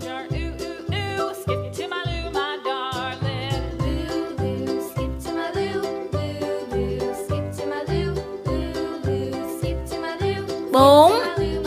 bốn